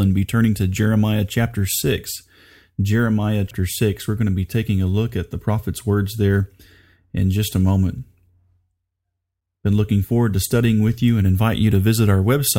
and be turning to Jeremiah chapter 6, Jeremiah chapter 6, we're going to be taking a look at the prophet's words there in just a moment. Been looking forward to studying with you and invite you to visit our website